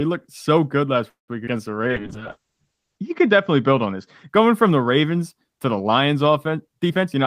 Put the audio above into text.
he looked so good last week against the Ravens. And you could definitely build on this. Going from the Ravens to the Lions offense defense, you know,